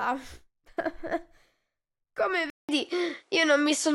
Come vedi, io non mi sono